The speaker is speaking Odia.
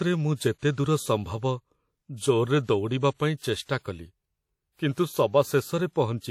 ମୁଁ ଯେତେ ଦୂର ସମ୍ଭବ ଜୋର୍‌ରେ ଦୌଡ଼ିବା ପାଇଁ ଚେଷ୍ଟା କଲି, କିନ୍ତୁ ସବାଶେଷରେ ପହଞ୍ଚିଲି